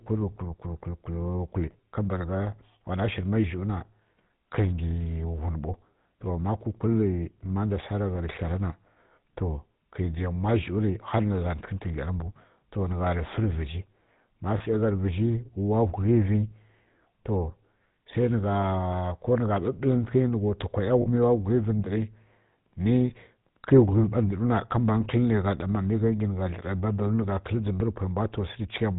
kukulǝ ghunǝ ri kul kul kul kul kul kulǝ ka mbǝragha wana shiri zhuwu na ka ngi ghun ɓau to ma ku kullǝ manda sara gha rǝ klara na to kǝy dzǝgha mwa zhuwu rǝ har nǝ ghǝza ya ntuglaru to nigha rǝ fǝ rǝ vǝzhi ma fai gha rǝ vǝzhi wa ghuglivi to ko nǝgha ɓǝɓǝlǝntǝghi nǝgha nǝza ghuglivǝ ndǝri mi kǝi ghuglivǝ ɓa ndǝru na wani mbani kǝlǝ dzimbǝ chighai